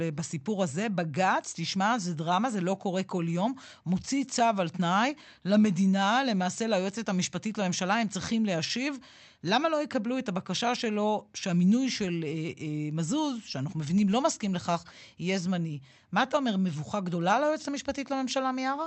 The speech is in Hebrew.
אה, בסיפור הזה. בג"ץ, תשמע, זה דרמה, זה לא קורה כל יום, מוציא צו על תנאי למדינה, למעשה ליועצת המשפטית לממשלה, הם צריכים להשיב. למה לא יקבלו את הבקשה שלו שהמינוי של אה, אה, מזוז, שאנחנו מבינים לא מסכים לכך, יהיה זמני? מה אתה אומר, מבוכה גדולה ליועצת המשפטית לממשלה מיארה?